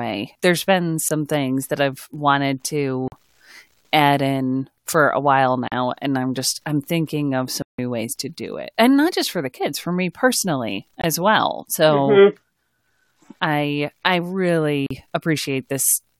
there's been some things that I've wanted to add in for a while now and i'm just i'm thinking of some new ways to do it and not just for the kids for me personally as well so mm-hmm. I I really appreciate this